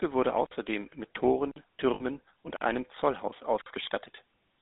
wurde außerdem mit Toren, Türmen und einem Zollhaus ausgestattet.